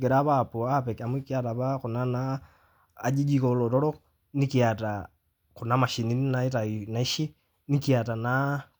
kigira apa aapik amu kieta apa kuna naa ajijik oo lotorok, nikieta kuna mashinini naitai naishi, nikieta naa